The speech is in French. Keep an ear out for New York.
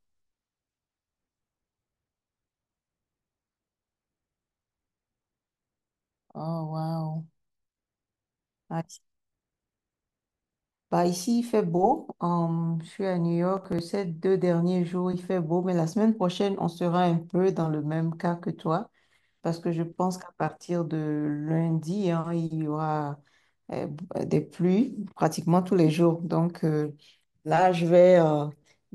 Oh wow. Ah, ici- Bah ici il fait beau. Hum, je suis à New York euh, ces deux derniers jours il fait beau, mais la semaine prochaine on sera un peu dans le même cas que toi. Parce que je pense qu'à partir de lundi, hein, il y aura euh, b- euh, des pluies pratiquement tous les jours. Donc euh, là, je vais, euh,